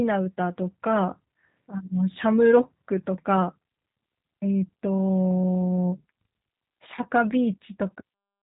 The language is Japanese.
な歌とか、あの、シャムロックとか、えーっと、シャカビーチとか、